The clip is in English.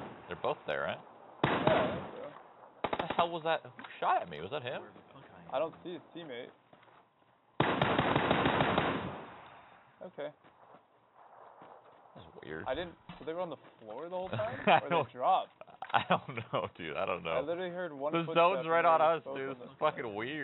They're both there, right? Yeah, so. The hell was that? Who shot at me? Was that him? I don't see his teammate. Okay. That's weird. I didn't. So they were on the floor the whole time, or they dropped. I don't know, dude. I don't know. I literally heard one. The zone's right on us, dude. This is fucking weird.